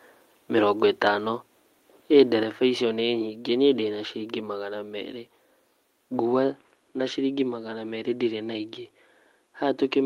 mĩrongo ĩtano, ĩĩ ndereba icio nĩ nyingĩ nĩe ndĩna ciringi magana merĩ ngua na ciringi magana merĩ ndirĩ na ingĩ, haha